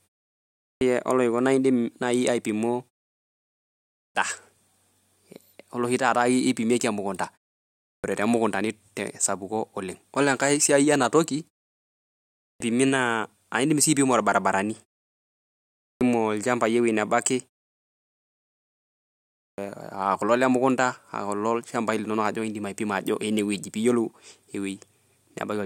oolairemok naa idimidimi naa aipimo ore oshi tata naa kipimieki emukunda tesapuko oleng' ore engae naa idim aipima orbarabarani aipima ilchampai enebaki aakulo lemukunda pee iyiolou eweji nebaki